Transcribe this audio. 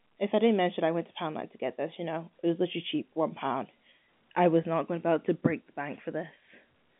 If I didn't mention I went to Poundland to get this, you know, it was literally cheap, one pound. I was not going about to break the bank for this.